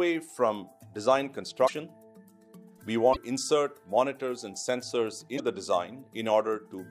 way from design construction we want to insert monitors and sensors into the design in order to